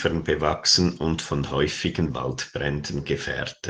bewachsen und von häufigen Waldbränden gefährdet.